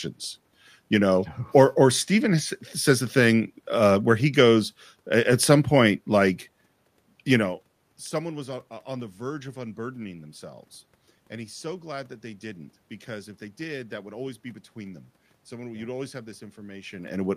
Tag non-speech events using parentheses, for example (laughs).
questions you know (laughs) oh. or or stephen says a thing uh where he goes at some point like you know someone was on, the verge of unburdening themselves and he's so glad that they didn't because if they did that would always be between them someone yeah. you'd always have this information and it would